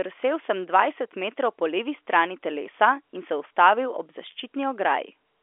Drsel sem dvajset metrov po levi strani telesa in se ustavil ob zaščitni ograji.